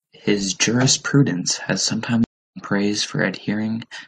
His jurisprudence has sometimes praised for adhering